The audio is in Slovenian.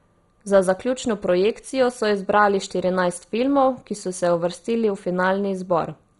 Za zaključno projekcijo so izbrali štirinajst filmov, ki so se uvrstili v finalni izbor.